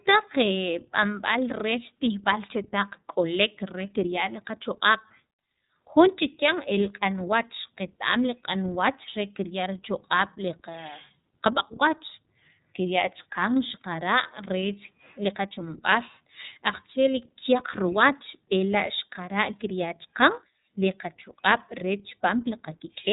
taq b'anb'al reech ritijb'al chetaq k'olek rel kirya' qach'q'ab' jun chikyan el q'an wach qet- am che li q'an wach re kirya' qachoq'ab' qab'aq' wach kirya' chaqan xaqara' re qachomob'al aqachee' li kyaq riwach ela' xaqara' kirya' chaqan li kachoq'a'b' re chipaam li qakik'eel